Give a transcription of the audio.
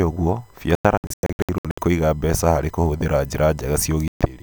ũguo, biacara nĩ ciagĩrĩirũo nĩ kũiga mbeca harĩ kũhũthĩra njĩra njega cia ũgitĩri.